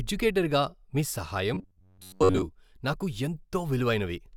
ఎడ్యుకేటర్గా మీ సహాయం, మెచ్చుకోలు నాకు ఎంతో విలువైనవి.